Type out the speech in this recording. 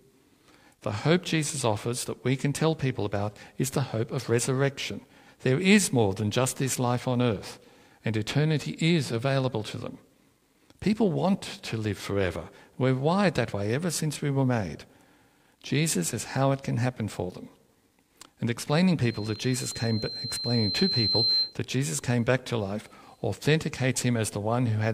The hope Jesus offers that we can tell people about is the hope of resurrection. There is more than just this life on earth, and eternity is available to them. People want to live forever. We're wired that way ever since we were made. Jesus is how it can happen for them. And explaining people that Jesus came explaining to people that Jesus came back to life authenticates him as the one who had